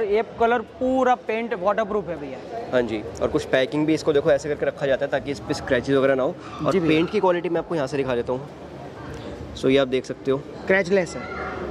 ये कलर पूरा paint waterproof है भैया हाँ जी और कुछ पैकिंग भी इसको देखो ऐसे करके रखा जाता है ताकि इस पर स्क्रैचेज वगैरह ना हो और पेंट की क्वालिटी मैं आपको यहाँ से दिखा देता हूँ सो ये आप देख सकते हो क्रैचलेस है